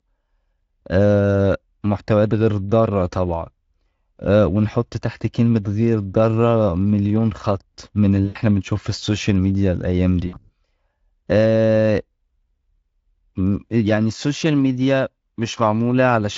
آه محتويات غير ضارة طبعا آه ونحط تحت كلمة غير ضارة مليون خط من اللي احنا بنشوف في السوشيال ميديا الأيام دي آه يعني السوشيال ميديا مش معمولة علشان